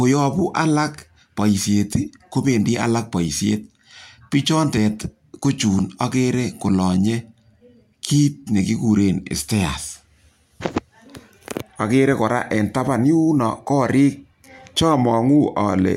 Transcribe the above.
koyapu alak poishet, kopendi alak poishet. Pichotet kp chun akere kolanye kit ne kikuren stairs. Akere kora en tapan yun koriik che amang'u ale